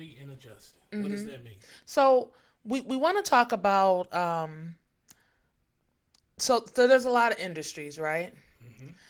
and adjusting. Mm-hmm. What does mm-hmm. that mean? So we we want to talk about um. So so there's a lot of industries, right? Mm-hmm.